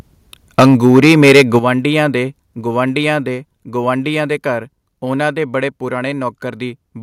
ਅੰਗੂਰੀ ਮੇਰੇ ਗਵਾਂਢੀਆਂ ਦੇ ਗਵਾਂਢੀਆਂ ਦੇ ਗਵਾਂਢੀਆਂ ਦੇ ਘਰ, ਉਹਨਾਂ ਦੇ ਬੜੇ ਪੁਰਾਣੇ ਨੌਕਰ ਦੀ